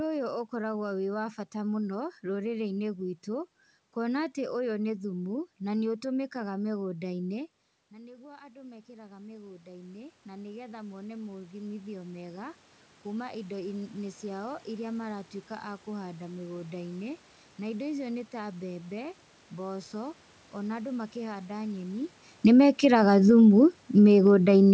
ũyũ ũkoragwo wĩ wa bata mũno rũrĩrĩ-inĩ gwĩtũ, kuona atĩ ũyũ nĩ thumu na nĩ ũtũmĩkaga mĩgũnda-inĩ, na nĩgũo andũ mekĩraga mĩgũnda-inĩ na nĩgetha mone maumithio mega kuma indo-inĩ ciao irĩa maratuĩka a kũhanda mĩgunda-inĩ. Na indo icio nĩ ta; mbembe, mboco, o na andũ makĩhanda nyeni nĩ mekĩraga thumu mĩgũnda-inĩ